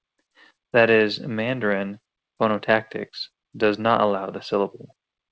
That is, Mandarin phonotactics does not allow the syllable.